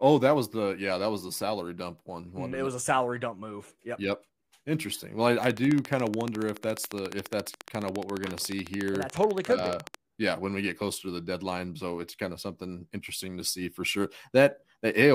Oh, that was the yeah, that was the salary dump one. one mm, it was a salary dump move. Yep. Yep. Interesting. Well, I, I do kind of wonder if that's the if that's kind of what we're gonna see here. And that totally could uh, be. Yeah, when we get closer to the deadline, so it's kind of something interesting to see for sure. That the A